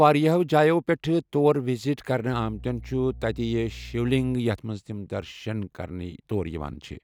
واریاہو جایو پٮ۪ٹھ تور وِزٹ کرنہِ آمتِیٚن چھُ تتہِ ای اے شِولنٛگ یتھ تِم درشن کرنہِ چھِ تور یِوان